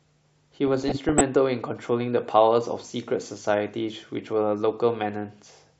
he was instrumental in controlling the powers of secret societies which were a local menace